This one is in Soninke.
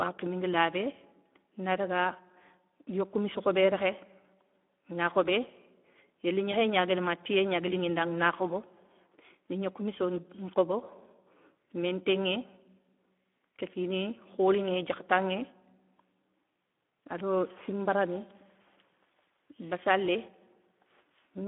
wankhi mi nga labé, na daga yokou missa khobé rékhé. na khobé, yéli gnékhé gna gani ma tiyé gnaga li ŋi nda ŋa na khobo, ni gnokoumisso nkhobo, métinŋé, kéfini kholinŋé, diakhtanŋé, ado simbarani, bassalé, ni